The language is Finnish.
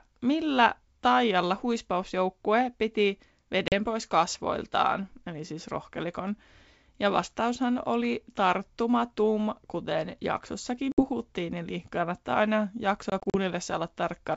millä taijalla huispausjoukkue piti veden pois kasvoiltaan, eli siis rohkelikon ja vastaushan oli tarttumatum, kuten jaksossakin puhuttiin, eli kannattaa aina jaksoa kuunnellessa olla tarkkana,